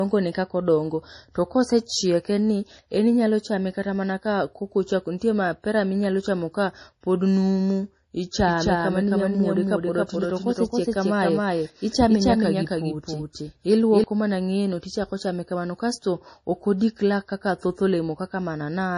odongo no e kaka odongo, to kosechiek en ni ,en inyalo chame kata mana ka, nitie mapera ma inyalo chamo kat kapod numu, ichame kamano inyalo muode, to kosechiek kamae ichame nyaka gi pote, iluoko mana ngeye no to ichako chame kamano kasto ok odik lak kaka thoth olemo kaka mananas